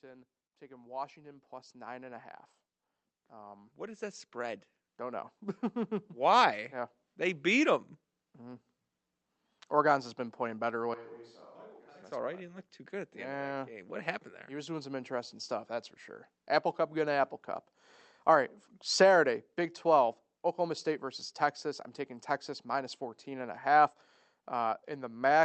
Taking Washington plus nine and a half. Um, what is that spread? Don't know. Why? Yeah. They beat them. Mm-hmm. Oregon's has been playing better lately, so Michael Penix all right. He didn't look too good at the end of that game. What happened there? He was doing some interesting stuff, that's for sure. Apple Cup, good Apple Cup. All right, Saturday, Big 12, Oklahoma State versus Texas. I'm taking Texas minus 14 and a half. Uh, in the MAC,